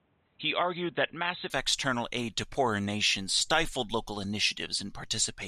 He argued that massive external aid to poorer nations stifled local initiatives and participation.